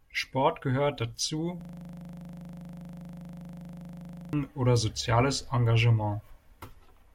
Sport gehört dazu, Denken oder soziales Engagement.